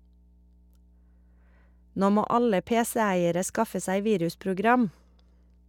Nå må alle pc-eiere skaffe seg virusprogram!